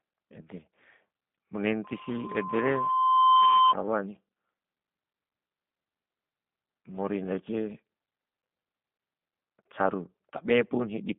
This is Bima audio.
ede. Manentisi edere de insaallah ni, mori ndaike caru, tabepun hidi